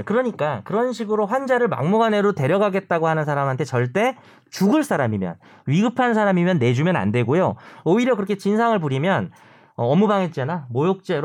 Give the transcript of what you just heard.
그러니까 그런 식으로 환자를 막무가내로 데려가겠다고 하는 사람한테 절대 죽을 사람이면 위급한 사람이면 내주면 안 되고요. 오히려 그렇게 진상을 부리면 어, 업무방해죄나 모욕죄로